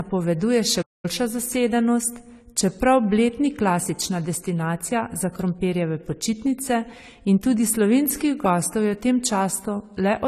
napoveduje še boljša zasedenost, čeprav Bled ni klasična destinacija za krompirjeve počitnice in tudi slovenskih gostov je v tem času le